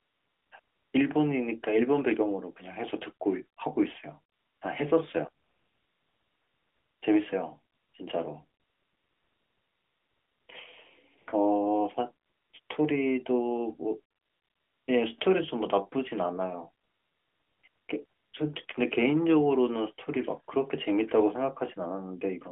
일본이니까 일본 배경으로 그냥 해서 듣고 있- 하고 있어요. 아, 했었어요. 재밌어요. 진짜로. 어, 사- 스토리도 뭐, 예, 스토리도 뭐 나쁘진 않아요. 게- 저- 근데 개인적으로는 스토리 막 그렇게 재밌다고 생각하진 않았는데, 이건